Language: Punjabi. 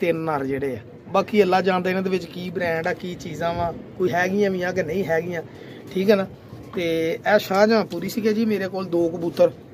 ਤਿੰਨ ਨਰ ਜਿਹੜੇ ਆ ਬਾਕੀ ਅੱਲਾ ਜਾਣਦਾ ਇਹਨਾਂ ਦੇ ਵਿੱਚ ਕੀ ਬ੍ਰਾਂਡ ਆ ਕੀ ਚੀਜ਼ਾਂ ਵਾ ਕੋਈ ਹੈਗੀਆਂ ਵੀ ਆ ਕਿ ਨਹੀਂ ਹੈਗੀਆਂ ਠੀਕ ਹੈ ਨਾ ਤੇ ਇਹ ਸ਼ਾਹਜਾਂ ਪੂਰੀ ਸੀਗੇ ਜੀ ਮੇਰੇ ਕੋਲ ਦੋ ਕਬੂਤਰ